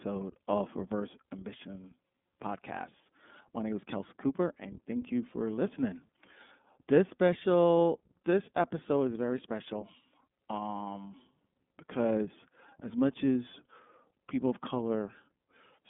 episode of Reverse Ambition Podcast. My name is Kelsey Cooper, and thank you for listening. This special, this episode is very special, um, because as much as people of color